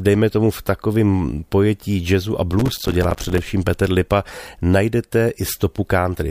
dejme tomu, v takovém pojetí jazzu a blues, co dělá především Peter Lipa, najdete i stopu country.